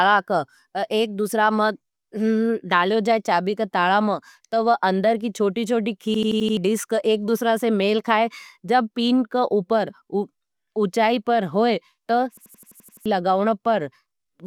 टाला का एक दूसरा में डालेओ जाएँ चाबी का टाला में तो वो अंदर की छोटी-छोटी कील डिस्क एक दूसरा से मेल खाएँ। जब पीन का उपर उचाई पर होई तो लगाऊन पर